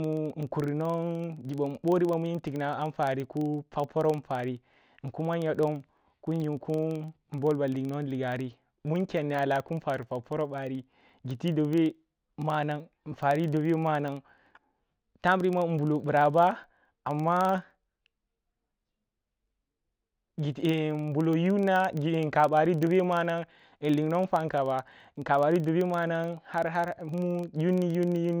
mu nkumni bori bamu yin lig ni liggari kipag poro manang dom nkumamya dom kun yu kun lig nwon liggari munnkeni a lah kin ken bol ligg nwong liggari, munnkeni lah kin yu kun bol nwon ligari giti dobe mawang tineri nbulo bira ba amma nbulo yu nah nkabari dobe manang har har niyuni